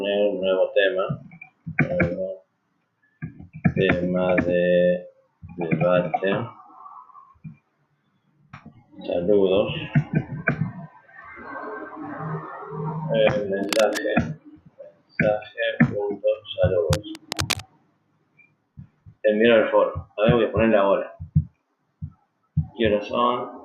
poner un nuevo tema, nuevo tema de debate. Saludos. El mensaje, mensaje punto saludos. Enviar al foro. A ver, voy a poner la hora. ¿Qué son?